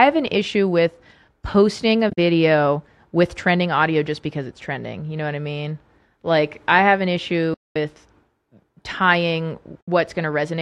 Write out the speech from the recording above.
have an issue with posting a video with trending audio just because it's trending. You know what I mean? Like I have an issue with tying what's going to resonate